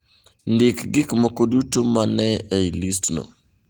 Ndik gik moko duto ma ne ni e listno